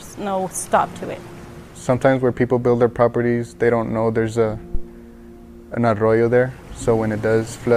no stop to it. Sometimes where people build their properties, they don't know there's a an arroyo there. So when it does flood,